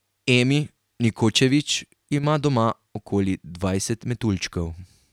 Emi Nikočević ima doma okoli dvajset metuljčkov.